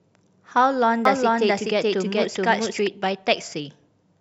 how long does it take to get to Muscat Street by taxi